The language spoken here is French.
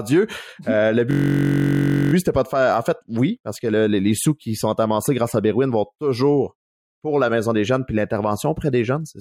Euh, le but, c'était pas de faire. En fait, oui, parce que les, sous qui sont amassés grâce à Berwin vont toujours pour la Maison des Jeunes puis l'intervention auprès des jeunes. C'est